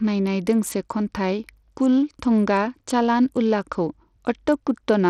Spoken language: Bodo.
बाख्नायनाय दोंसे खन्थाइ 'कुल'थुंगा चालान उला'खौ अट्टाकुट्टनआ